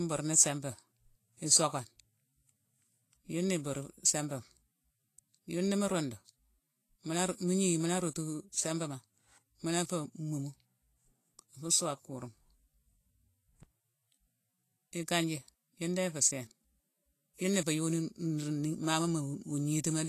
mburni simbama, isokane. Yona ibur simbama. Yune ni mu rundu, mu la mu gni yi, mula rotu-u simbama, mu la fé mhumu; nfu soobe kurma. I kanji, yune dan ifé sééne. Yuna ifé yoni ru-ru-ni-mamoma wu ngnitima di